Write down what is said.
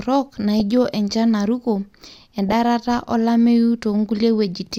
torok naijo enchan naruko, edarata oolameyu too nkulie wuejitin